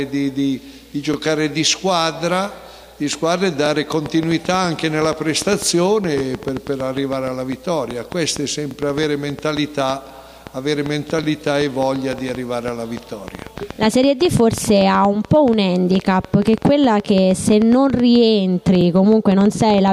di, di, di giocare di squadra di squadra e dare continuità anche nella prestazione per, per arrivare alla vittoria. Questo è sempre avere mentalità avere mentalità e voglia di arrivare alla vittoria. La Serie D forse ha un po' un handicap che è quella che se non rientri, comunque non sei la